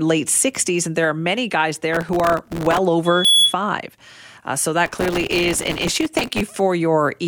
late 60s. And there are many guys there who are well over 65. Uh, so that clearly is an issue. Thank you for your